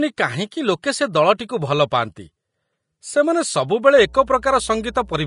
କାହିଁକି ଲୋକେ ସେ ଦଳଟିକୁ ଭଲ ପାଆନ୍ତି। ସେମାନେ ସବୁବେଳେ ଏକପ୍ରକାର ସଙ୍ଗୀତ